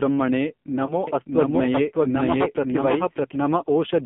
ಬ್ರಹ್ಮಣೇ ನಮೋ ಅಸ್ತ್ವಗ್ನಯೇ ನಮಃ ಪೃಥಿವೈ ನಮ